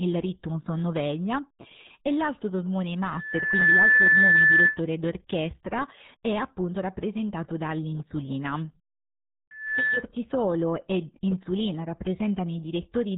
il ritmo sonno-veglia, e l'altro ormone master, quindi l'altro ormone direttore d'orchestra, è appunto rappresentato dall'insulina. Se cortisolo e insulina rappresentano i direttori